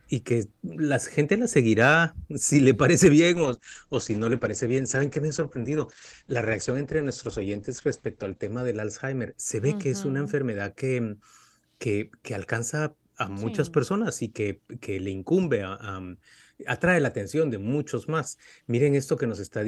y que la gente la seguirá si le parece bien o, o si no le parece bien. ¿Saben qué me ha sorprendido? La reacción entre nuestros oyentes respecto al tema del Alzheimer. Se ve que es una enfermedad que, que, que alcanza a muchas personas y que, que le incumbe a, a atrae la atención de muchos más. Miren esto que nos está